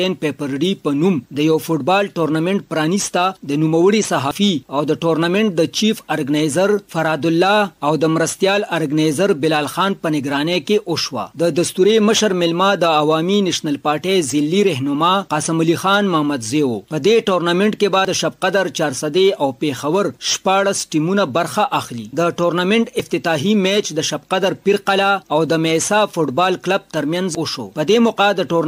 حسین پیپرډي په نوم د یو فوتبال ټورنمنت پرانیستا د نوموړي صحافي او د ټورنمنت د چیف ارګنایزر فراد الله او د مرستيال ارګنایزر بلال خان په نگرانۍ کې اوښوا د دستوري مشر ملما د عوامي نېشنل پارټي ځلې رهنما قاسم علي خان محمد زیو په دې ټورنمنت کې بعد شپقدر 400 او پیښور 14 ټیمونه برخه اخلي د ټورنمنت افتتاحي میچ د شپقدر پیرقله او د میسا فوتبال کلب ترمنځ وشو په دې موقع د